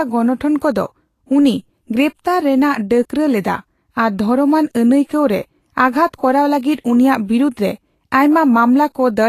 ᱜᱚᱱᱚᱴᱷᱚᱱ ᱠᱚᱫᱚ ᱩᱱᱤ ᱜᱨᱮᱯᱷᱛᱟᱨ ᱨᱮᱱᱟᱜ ᱰᱟᱠᱨᱟ ᱞᱮᱫᱟ ᱟᱨ ᱫᱷᱚᱨᱚᱢᱟᱱ ᱟᱹᱱᱟᱹᱭᱠᱟᱹᱣ ᱨᱮ ᱟᱜᱷᱟᱛ ᱠᱚᱨᱟᱣ ᱠᱟᱹᱜᱤᱫ ᱩᱱᱤᱭᱟᱜ ᱵᱤᱨᱩᱫᱽᱨᱮ ᱟᱭᱢᱟ ᱢᱟᱢᱞᱟ ᱠᱚ